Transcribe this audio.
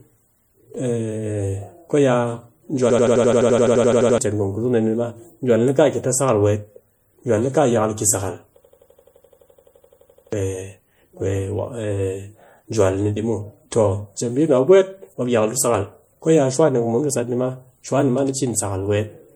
ko ya juwal chet gwom kuzuk ni ma, juwal ni ka ki ta sakal weet, juwal ni ka yakal ki sakal, juwal ni di muw. Toh jep mbi ni mop weet mop yakal tu sakal, ko ya shuwa ni ku mun ki sat ni ma, shuwa ni ma ni cin sakal weet,